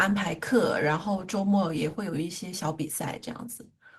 安排课，然后周末也会有一些小比赛这样子。